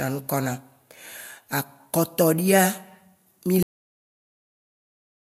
kɔna. Akɔtɔɖia mi